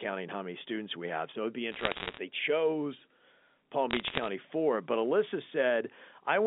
county and how many students we have. So it'd be interesting if they chose Palm Beach County for it. But Alyssa said I